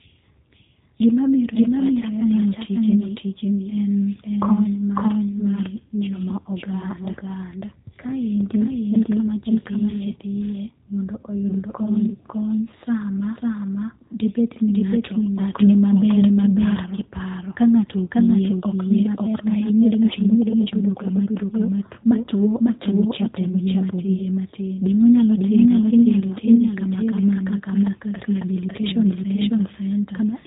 Gima biro e pacha kaneno tijni en kony mar ne joma oganda. Kaendi en kama ji dhiye mondo oyud kony sama dibed ni ng'ato ok ni maber kiparo. Ka ng'ato wiye ok ni maber ahinya. Iyudo ni jomoko obedo ga matuo ma tuo otemo chapo wiye matin. Gimonyalo timo inyalo tere kama kama kaka rehabilitation center